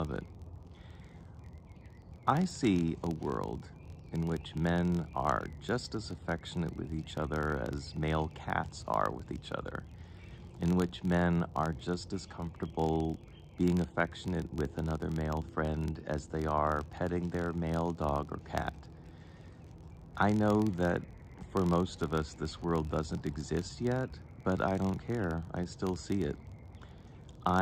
it. I see a world in which men are just as affectionate with each other as male cats are with each other, in which men are just as comfortable being affectionate with another male friend as they are petting their male dog or cat. I know that for most of us, this world doesn't exist yet, but I don't care. I still see it. I